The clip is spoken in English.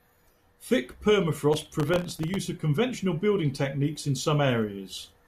Thick permafrost prevents the use of conventional building techniques in some areas.